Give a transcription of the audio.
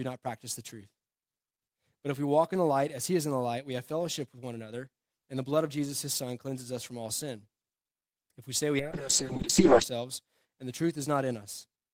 not practice the truth. But if we walk in the light as he is in the light, we have fellowship with one another, and the blood of Jesus his son cleanses us from all sin. If we say we have no sin, we deceive ourselves, and the truth is not in us.